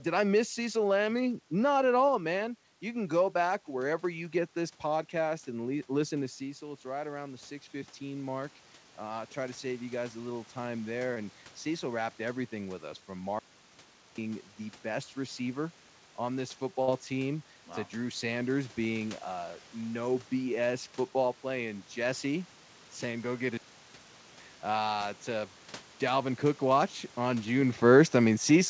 did I miss Cecil Lammey? Not at all, man. You can go back wherever you get this podcast and le- listen to Cecil. It's right around the 615 mark. Uh, try to save you guys a little time there. And Cecil wrapped everything with us from Marvin being the best receiver on this football team wow. to Drew Sanders being uh, no BS football playing Jesse, saying go get his uh, to Dalvin Cook watch on June 1st. I mean, Cecil